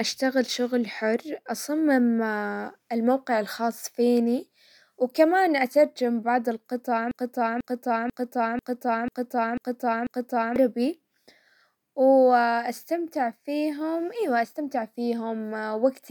اشتغل شغل حر اصمم الموقع الخاص فيني، وكمان اترجم بعض القطع العربي، واستمتع فيهم ايوا استمتع فيهم وقتي